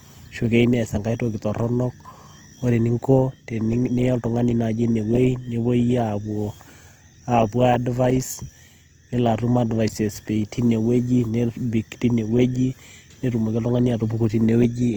ashu keyieu nees enkai toki torronok. Ore eninko teniyieu nai niya oltung'ani inewueji, nepoi apuo apuo ai advice ,nitum advices teinewueji, nebik teinewueji, netumoki oltung'ani atupuku teinewueji